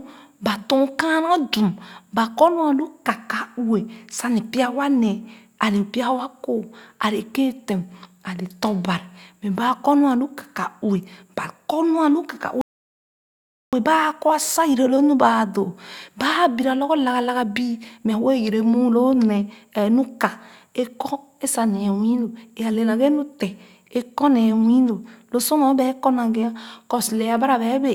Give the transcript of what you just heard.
ba tɔn kaana dum ba kɔ nu a lu kakaue sa ne pya waa nee a le pya waa kooh ale keè tèn a le tɔ̃ Bani mɛ ba kɔ nu a lu kakaue ba kɔ nu baa āā doo baa aa bira lorgor laga laga bii mɛ a wɛɛ yere muu lo nee ɛɛ mu ka e kɔ sa ne ye nwii lo e a le naghe nu te e kɔ nee ye nwii lo lo sor ba kɔ naghe kɔ lɛɛ a bara ba bee